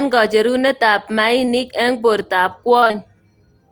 eng kacherunet ab mainik eng borto ab kwony.